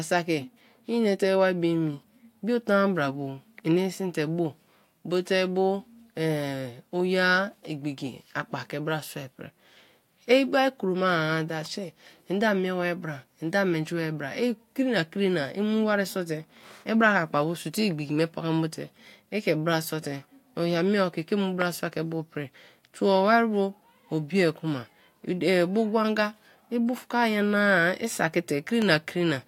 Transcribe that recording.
saki ini te wai bio emi bio tona bra bo ini sin te bo bo te bo eehn oye igbiki akpa ke brasua pri, i bai kroma-a that shei ende a mieba bra, ende a menji ba bra; i krina krina i wai so te i bra ke akpa su te igbiki me pakam bo te i ke brasua te, oya me-oki ke mu brasua ke ibu pri, tuo wari bo obi, kuma, bu gwa anga i bufka nyana-a i saki te krina krina.